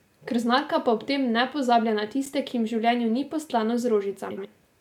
Krznarka pa ob tem ne pozablja na tiste, ki jim v življenju ni postlano z rožicami.